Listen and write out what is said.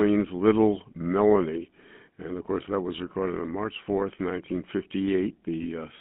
McLean's Little Melanie. And of course, that was recorded on March 4th, 1958, the uh,